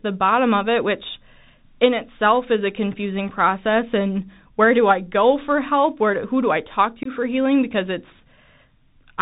the bottom of it, which in itself is a confusing process. And where do I go for help? Where do, who do I talk to for healing? Because it's